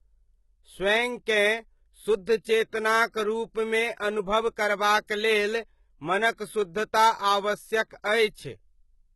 स्वयंकेँ शुद्ध चेतनाक रूपमे अनुभव करबाक लेल मनक शुद्धता आवश्यक अछि।